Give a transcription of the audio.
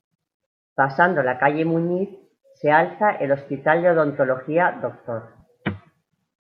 Pasando la calle Muñiz se alza el Hospital de Odontología Dr.